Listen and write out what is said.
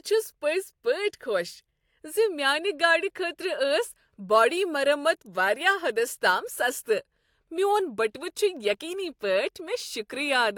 چھس پٔزۍ پٲٹھۍ خوش ز میانہ گاڈِ خٲطرٕ ٲس باڑی مرمت واریاہ حدس تام سستہٕ ، میون بٹوٕ چھ یقینی پٲٹھۍ مےٚ شکریہ